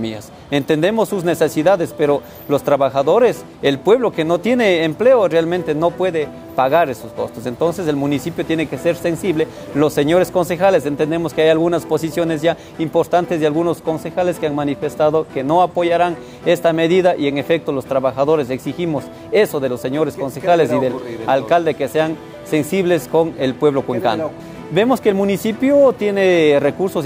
Entendemos sus necesidades, pero los trabajadores, el pueblo que no tiene empleo realmente no puede pagar esos costos. Entonces el municipio tiene que ser sensible. Los señores concejales, entendemos que hay algunas posiciones ya importantes de algunos concejales que han manifestado que no apoyarán esta medida y en efecto los trabajadores exigimos eso de los señores concejales y del alcalde que sean sensibles con el pueblo cuencano. Vemos que el municipio tiene recursos